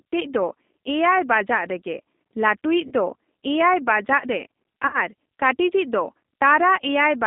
ᱢᱤᱫᱴᱮᱡ ᱫᱚ ᱮᱭᱟᱭ ᱵᱟᱡᱟᱜ ᱨᱮᱜᱮ, ᱞᱟᱹᱴᱩᱭᱤᱡ ᱫᱚ ᱮᱭᱟᱭ ᱵᱟᱡᱟᱜ ᱨᱮ ᱟᱨ ᱠᱟᱹᱴᱤᱡ ᱤᱡ ᱫᱚ ᱛᱟᱨᱟ ᱮᱭᱟᱭ